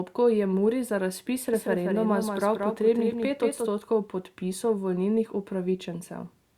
je Muri za razpis referenduma zbral potrebnih pet odstotkov podpisov volilnih upravičencev.